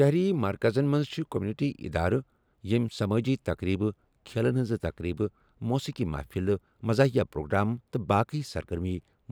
شَہری مرکزَن منٛز چھِ کمیونٹی اِدارٕ ییٚمۍ سمٲجی تقریبہٕ، کھیلَن ہٕنٛزِ تقریبہٕ، موسیقی مہفلہٕ، مزاہیا پروگرام تہٕ باقی سرگرمیہٕ